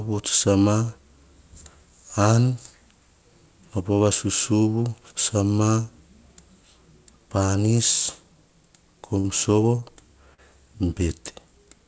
an wao pavasusuvu noma panis kom sovo bete.